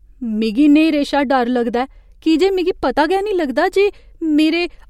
मिगी न्हेरे शा डर लगदा ऐ की जे मिगी पता गै निं लगदा जे मेरे